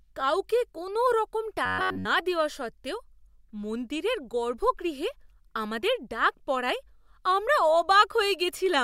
কাউকে কোনওরকম টাকা না দেওয়া সত্ত্বেও মন্দিরের গর্ভগৃহে আমাদের ডাক পড়ায় আমরা অবাক হয়ে গেছিলাম!